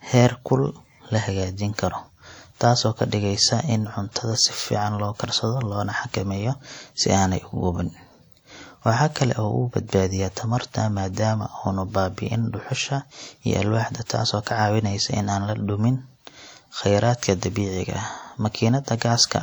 heer kul la hagaajin karo, taasoo ka dhigaysa in cuntada si fiican loo karsado loona xakameeyo si aanay u gubin. Waxaa kale oo uu badbaadiyaa tamarta maadaama aanu baabi’inin dhuxusha iyo alwaaxda taasoo ka caawinaysa in aan la dhumin khayraadka dabiiciga ah. Makiinadda gaaska